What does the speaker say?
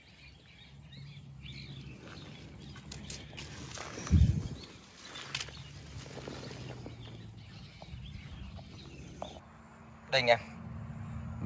đây nha